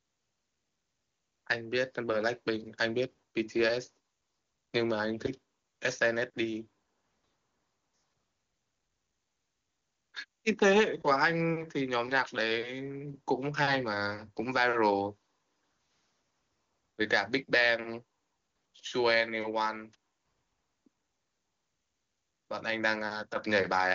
anh biết Blackpink anh biết BTS nhưng mà anh thích SNSD Cái thế hệ của anh thì nhóm nhạc đấy cũng hay mà cũng viral với cả Big Bang, True Anyone. Bọn anh đang à, tập nhảy bài